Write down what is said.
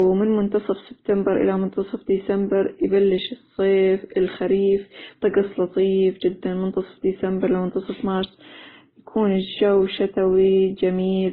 ومن منتصف سبتمبر إلى منتصف ديسمبر يبلش -الصيف- الخريف طقس لطيف جدًا، منتصف ديسمبر لمنتصف مارس يكون الجو شتوي جميل